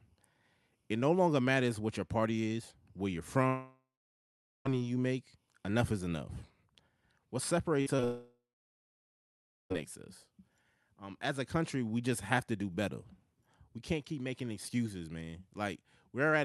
It no longer matters what your party is, where you're from, money you make. Enough is enough. What separates us connects us. Um, as a country, we just have to do better. We can't keep making excuses, man. Like, we're at